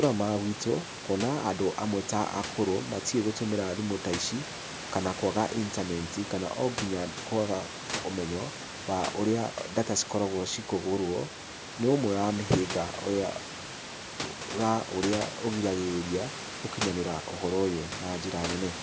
ma gwitũ kuona andũ amwe ta akũrũ, matiũĩ gũtũmĩra thimũ ta ici, kana kwaga internet kana o nginya kwaga ũmenyo, wa ũrĩa data cikoragwo cikĩgũrwo, nĩ ũmwe wa mĩhĩnga wa ũrĩa wa ũrĩa ũgiragĩrĩria gũkinyanĩra ũhoro ũyũ, na njĩra nene.